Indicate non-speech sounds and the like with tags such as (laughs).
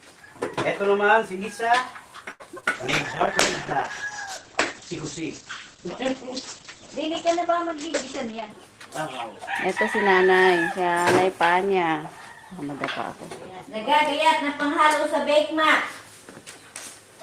Ito naman si Lisa. May boyfriend na. Si Jose. (laughs) Dini ka na ba magigisa niya? Ah, Ito si nanay. Si nanay pa niya. Madapa ako. Nagagayat na panghalo sa bake mat.